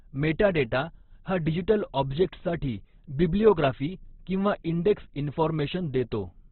Metadata हा digital ऑब्जेक्ट्ससाठी bibliography किंवा इंडेक्स इन्फॉरमेशन दॆतो.